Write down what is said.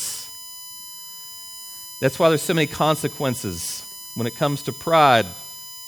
That's why there's so many consequences when it comes to pride.